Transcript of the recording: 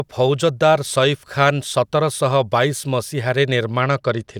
ଫୌଜଦାର୍ ସୈଫ୍ ଖାନ୍ ସତର ଶହ ବାଇଶ ମସିହାରେ ନିର୍ମାଣ କରିଥିଲେ